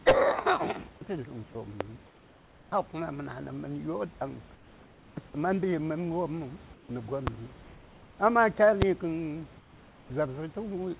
tə dləŋsawopm həŋ haka kuma mə na: nə mənyo ɗaŋ ma mbi mən wopm nə gon həŋ amma kyani gən za:rsə